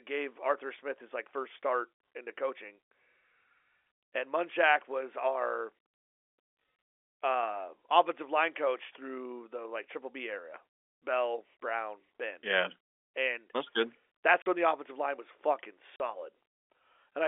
gave Arthur Smith his like first start into coaching. And Munchak was our uh, offensive line coach through the like triple B era. Bell, Brown, Ben. Yeah. And that's good. That's when the offensive line was fucking solid. And I